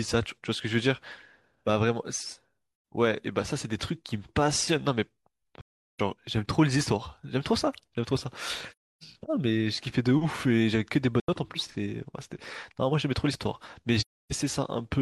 ça, tu, tu vois ce que je veux dire? Bah vraiment, c- ouais, et bah ça c'est des trucs qui me passionnent. Non mais genre, j'aime trop les histoires. J'aime trop ça, j'aime trop ça. ah, mais je kiffais de ouf et j'avais que des bonnes notes en plus. c'est- ouais, c'était- Non, moi j'aimais trop l'histoire. Mais délaissé ça un peu